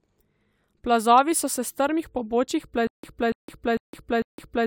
Plazovi so se s strmih pobočij plazili